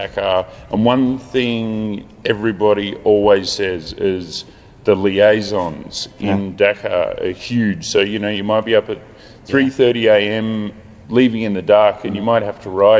Dakar. And one thing everybody always says is the liaisons in yeah. Dakar are huge. So you know, you might be up at 3:30 a.m leaving in the dark, and you might have to ride